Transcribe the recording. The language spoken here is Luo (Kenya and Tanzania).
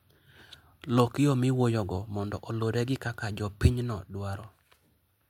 Lok yo miwuoyogo mondo oluwre gi kaka jopinyno dwaro.